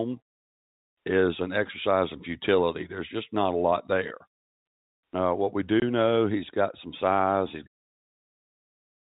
is an exercise in futility. There's just not a lot there. Uh, what we do know, he's got some size, he's got some length